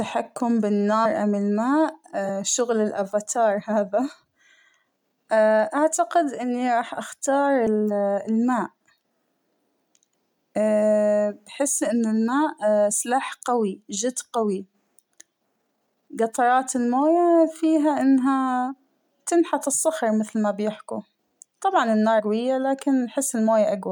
التحكم بالنار أم الماء شغل الأفتار هذا أعتقد راح أختار الماء بحس إن الماء سلاح قوى جد قوى قطرات الموية فيها إنها تنحت الصخر مثل ما بيحكوا ، طبعاً النار قوية لكن بحس الماى أقوى.